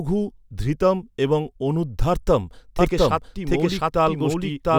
লঘু, ধৃতম এবং অনুধার্তম থেকে সাতটি মৌলিক তাল গোষ্ঠী